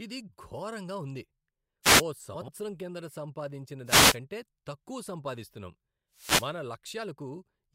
ఇది ఘోరంగా ఉంది! ఓ సంవత్సరం కిందట సంపాదించిన దాని కంటే తక్కువ సంపాదిస్తున్నాం, మన లక్ష్యాలకు